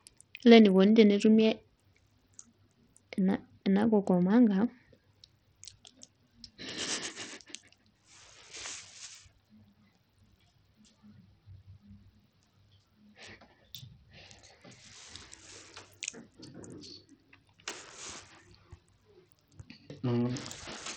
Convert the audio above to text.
Ore enaikoni tenetumi eba kukumanga.... .....um